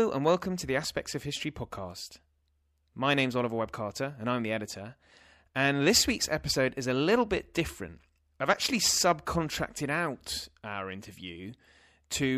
and welcome to the Aspects of History podcast. My name's Oliver Webb Carter, and I'm the editor. And this week's episode is a little bit different. I've actually subcontracted out our interview to